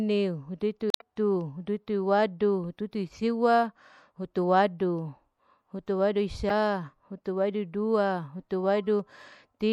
hutuituitu, hutuituwadu, hutuitusiwa, hutuwadu. hutuwaduisa, huwadudua, hutuwadutidu,